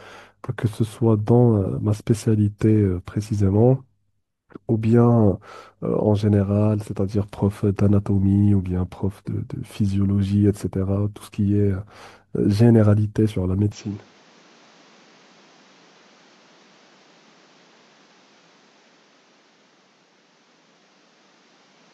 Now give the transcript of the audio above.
euh, que ce soit dans euh, ma spécialité euh, précisément ou bien euh, en général, c'est-à-dire prof d'anatomie ou bien prof de, de physiologie, etc. Tout ce qui est euh, généralité sur la médecine.